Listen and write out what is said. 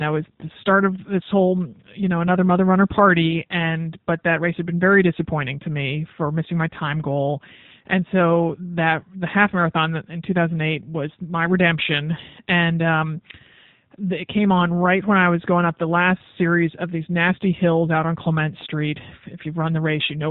That was the start of this whole, you know, another Mother Runner party. And, but that race had been very disappointing to me for missing my time goal. And so that, the half marathon in 2008 was my redemption. And, um, it came on right when I was going up the last series of these nasty hills out on Clement Street. If you've run the race, you know